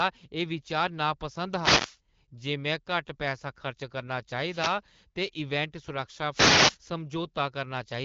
एह् बिचार नापसंद हा जे में घट्ट पैसा खर्च करना चाहिदा ते इवेंट सुरक्षा पर समझौता करना